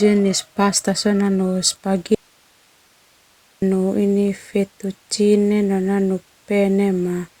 Jenis pasta nanu spageti, nanu ini vetucine, boma nanu pene,